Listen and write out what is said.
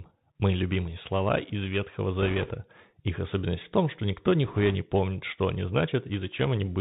– мои любимые слова из Ветхого Завета. Их особенность в том, что никто нихуя не помнит, что они значат и зачем они были